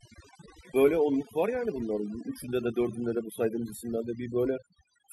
Bir böyle onluk var yani bunların. Bu üçünde de dördünde de bu saydığımız isimlerde bir böyle